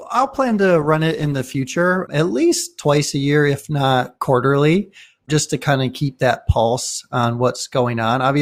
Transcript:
I'll plan to run it in the future, at least twice a year, if not quarterly, just to kind of keep that pulse on what's going on.